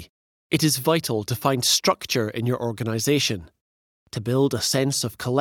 it is vital to find structure in your organisation, to build a sense of